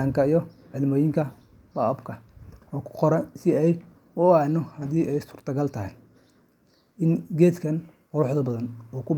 deegaanka iyo cimilooyinka baobabka ay ku koraan si aan u ogaanno haddii ay suurtagal tahay in geedkan quruxda badan uu ku